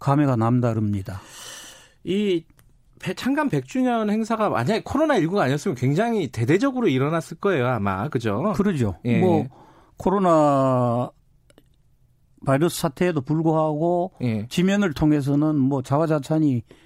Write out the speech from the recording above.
감회가 남다릅니다. 이 창간 100주년 행사가 만약에 코로나19가 아니었으면 굉장히 대대적으로 일어났을 거예요, 아마. 그죠? 그러죠. 예. 뭐, 코로나 바이러스 사태에도 불구하고 예. 지면을 통해서는 뭐 자화자찬이